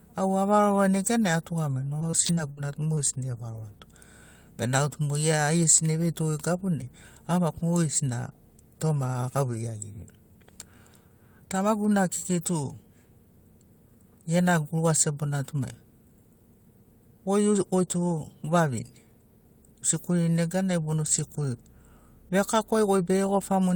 au a varovaroni neganai atugamagin oh au sinagu na tu mogesina evaroato bena au tu ia aigesina eveito goi gabunai au maki mogesina toma agauvei iagirini. Tamagu na kekei tu gena guruga sebona tu maiga goi tu vavine u sikurin neganai bono sikuri. Vekako ai goi bege gofamuni